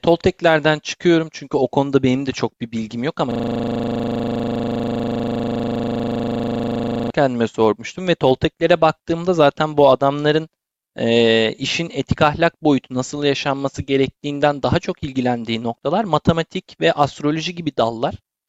Tolteklerden çıkıyorum çünkü o konuda benim de çok bir bilgim yok ama kendime sormuştum ve Tolteklere baktığımda zaten bu adamların eee, işin etik ahlak boyutu nasıl yaşanması gerektiğinden daha çok ilgilendiği noktalar matematik ve astroloji gibi dallar.